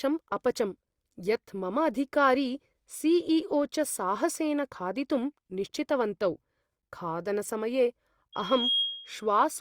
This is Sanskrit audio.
अपचं, यत् मम अधिकारी, सी.ई.ओ. च साहसेन खादितुं निश्चितवन्तौ। खादनसमये अहं